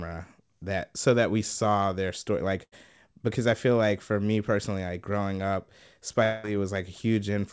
that so that we saw their story like because I feel like for me personally like growing up Spike Lee was like a huge